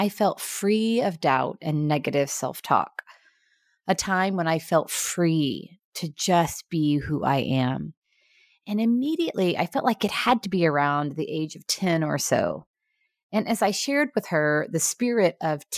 I felt free of doubt and negative self talk, a time when I felt free to just be who I am. And immediately I felt like it had to be around the age of 10 or so. And as I shared with her the spirit of